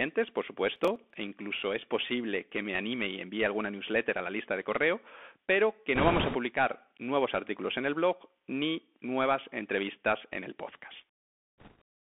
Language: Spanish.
clientes, por supuesto, e incluso es posible que me anime y envíe alguna newsletter a la lista de correo, pero que no vamos a publicar nuevos artículos en el blog ni nuevas entrevistas en el podcast.